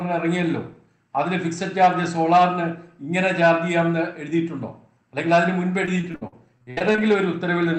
order ഇറങ്ങിയല്ലോ അതിന് fixed charge സോളാറിന് ഇങ്ങനെ charge ചെയ്യാമെന്ന് എഴുതിയിട്ടുണ്ടോ അല്ലെങ്കിൽ അതിന് മുൻപ് എഴുതിയിട്ടുണ്ടോ ഏതെങ്കിലും ഒരു ഉത്തരവിൽ നിങ്ങൾ